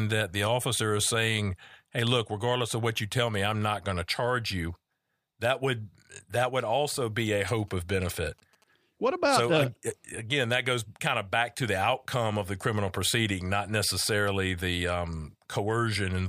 that the officer is saying, "Hey, look, regardless of what you tell me, I'm not going to charge you," that would that would also be a hope of benefit. What about so uh, again? That goes kind of back to the outcome of the criminal proceeding, not necessarily the um, coercion